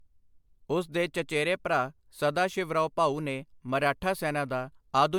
ਉਸ ਦੇ ਚਚੇਰੇ ਭਰਾ ਸਦਾ ਸ਼ਿਵਰਾਓ ਭਾਊ ਨੇ ਮਰਾਠਾ ਸੈਨਾ ਦਾ